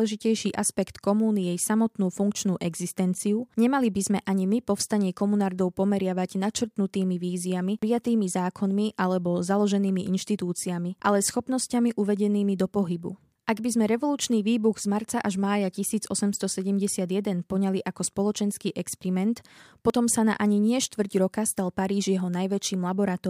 najdôležitejší aspekt komúny jej samotnú funkčnú existenciu, nemali by sme ani my povstanie komunardov pomeriavať načrtnutými víziami, prijatými zákonmi alebo založenými inštitúciami, ale schopnosťami uvedenými do pohybu. Ak by sme revolučný výbuch z marca až mája 1871 poňali ako spoločenský experiment, potom sa na ani nie štvrť roka stal Paríž jeho najväčším laboratóriom